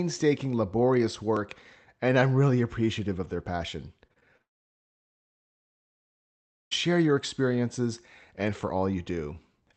painstaking, laborious work, and I'm really appreciative of their passion. share your experiences and for all you do.